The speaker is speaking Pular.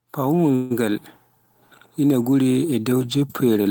Paawngal, ina nguuri e dow jappeere